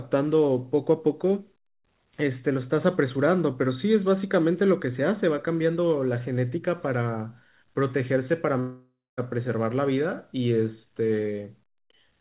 adaptando poco a poco, este, lo estás apresurando, pero sí es básicamente lo que se hace, va cambiando la genética para protegerse, para para preservar la vida, y este,